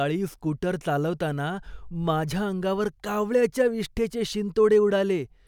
सकाळी स्कूटर चालवताना माझ्या अंगावर कावळ्याच्या विष्ठेचे शिंतोडे उडाले